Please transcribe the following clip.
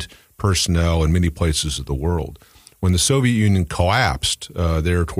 personnel in many places of the world. When the Soviet Union collapsed uh, there toward